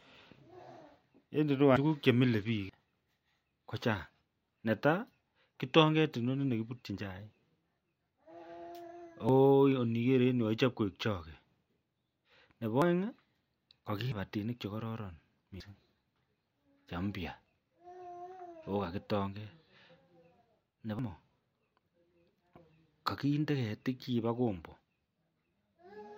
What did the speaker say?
En irou KO tuguk chemike bik kochang neitai kitonget inoni nekibutin chaik okoniger en ireu kokachop Koi choge Nebo aeng keinde kibatinik chekororon mising Che mpayen nebo somok kokakinde ketik chekiba Kombo